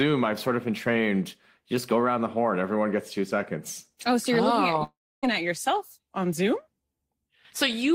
Zoom, I've sort of been trained. You just go around the horn. Everyone gets two seconds. Oh, so you're oh. looking at looking at yourself on Zoom? So you